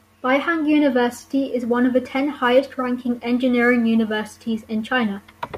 Beihang University is one of the ten highest ranking engineering universities in China.